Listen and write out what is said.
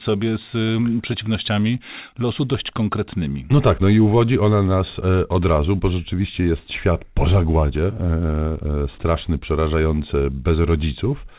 sobie z przeciwnościami losu dość konkretnymi. No tak, no i uwodzi ona nas e, od razu, bo rzeczywiście jest świat po zagładzie, e, e, straszny, przerażający, bez rodziców,